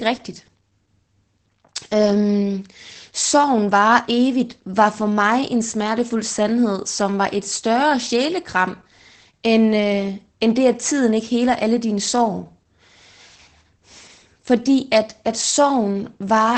rigtigt. Øhm, sorgen var evigt, var for mig en smertefuld sandhed, som var et større sjælekram, end, øh, end det, at tiden ikke heler alle dine sorg. Fordi at, at sorgen var